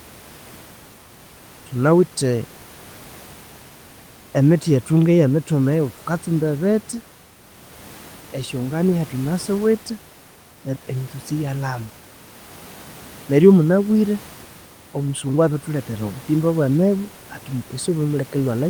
thunawithe, emithi yethu ngeyemithoma eyo thukatsumba ebithi, esyonganyahi thunasiwithe, neryo emitsutsa iyalhama. Neryo munabire omusungu abirithulethera obuthimba obwemibu athi mukesaye omo mulikilhwalha